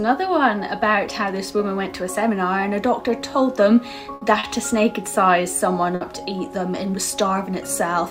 Another one about how this woman went to a seminar and a doctor told them that a snake had sized someone up to eat them and was starving itself.